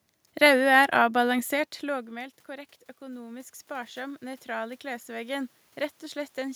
Rauø er avbalansert, lågmælt, korrekt, økonomisk sparsam, nøytral i klesvegen - rett og slett ein